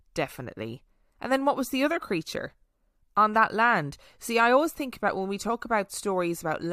Definitely. And then what was the other creature? On that land. See, I always think about when we talk about stories about